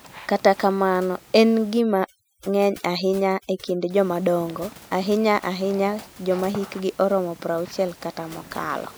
Kata kamano, en gima ng�eny ahinya e kind jomadongo, ahinya-ahinya joma hikgi oromo 60 kata mokalo.